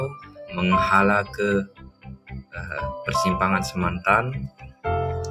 menghala ke eh, persimpangan Semantan